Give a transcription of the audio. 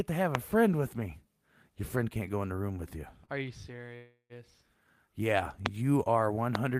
to have a friend with me. Your friend can't go in the room with you. Are you serious? Yeah, you are